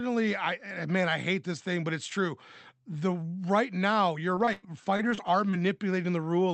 I man, I hate this thing, but it's true the right now you're right fighters are manipulating the rule